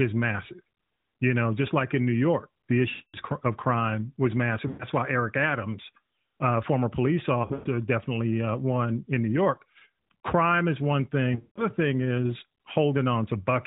is massive. You know, just like in New York, the issue cr- of crime was massive. That's why Eric Adams, uh, former police officer, definitely uh, won in New York. Crime is one thing. The other thing is holding on to Buckhead,